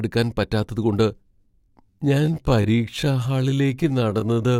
പറ്റാത്തതുകൊണ്ട് ഞാൻ പരീക്ഷാ ഹാളിലേക്ക് നടന്നത്